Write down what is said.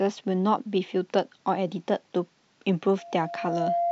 will not be filtered or edited to improve their colour